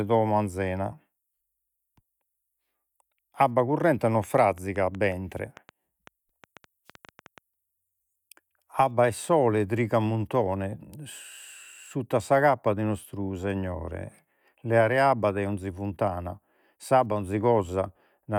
domo anzena. Abba currente non frazigat bentre, abba e sole, trigu a muntone sutta sa cappa de nostru Segnore. Leare abba dai ogni funtana, s'abba ogni cosa